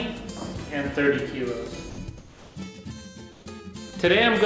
and 30 kilos. Today I'm